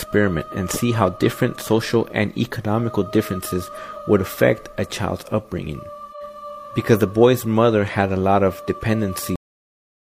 experiment and see how different social and economical differences would affect a child's upbringing. Because the boy's mother had a lot of dependencies